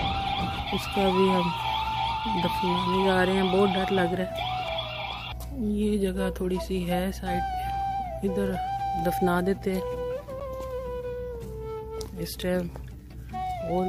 इसका भी हम दफनाने जा रहे हैं बहुत डर लग रहा है ये जगह थोड़ी सी है साइड इधर दफना देते हैं इस टाइम और